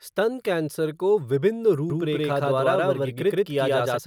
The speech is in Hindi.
स्तन कैंसर को विभिन्न रुपरेखा द्वारा वर्गीकृत किया जा